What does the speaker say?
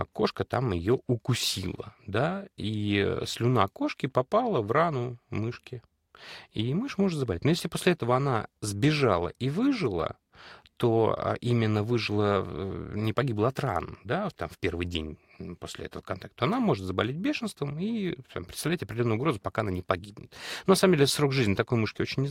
кошка там ее укусила, да, и слюна кошки попала в рану мышки. И мышь может заболеть. Но если после этого она сбежала и выжила, кто а, именно выжила, э, не погибла от ран, да, там в первый день после этого контакта, она может заболеть бешенством и там, представлять определенную угрозу, пока она не погибнет. Но, на самом деле, срок жизни такой мышки очень